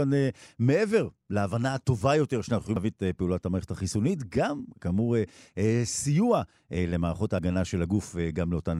כאן, אה, מעבר להבנה הטובה יותר שאנחנו יכולים להביא את פעולת המערכת החיסונית, גם, כאמור, סיוע למערכות ההגנה של הגוף, גם לאותן